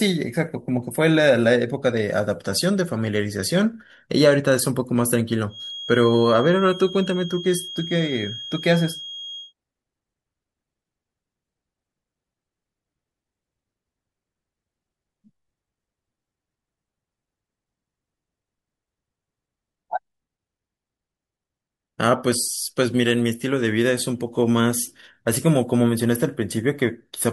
sí, exacto, como que fue la, la época de adaptación, de familiarización, y ya ahorita es un poco más tranquilo. Pero a ver, ahora tú cuéntame, ¿tú qué, es- tú qué, tú qué haces? Ah, pues, pues miren, mi estilo de vida es un poco más, así como, como mencionaste al principio, que quizá